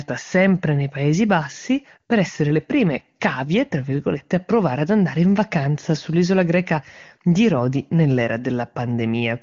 sempre nei Paesi Bassi per essere le prime cavie, tra virgolette, a provare ad andare in vacanza sull'isola greca di Rodi nell'era della pandemia.